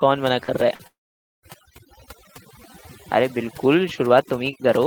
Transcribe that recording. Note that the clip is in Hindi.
कौन मना कर रहा है अरे बिल्कुल शुरुआत तुम ही करो